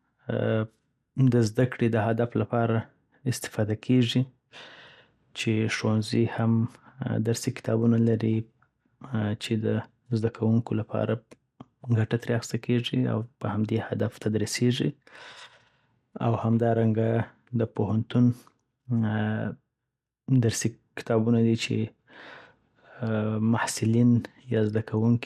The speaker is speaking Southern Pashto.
د زدکړی د هدف لپاره استفاده کیږی چی ښوونځی هم درسی کتابونه لری چی د زده کوونکو لپاره ګټه تری اخیستل کیږی او په همدی هدف تدریسیږی او همدا رنګه د پوهنتون درسی کتابونه دی چی محصیلین یا زدکونکی